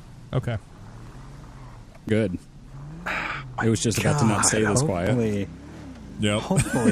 Okay. Good. I was just God, about to not stay this quiet. Yep. Hopefully,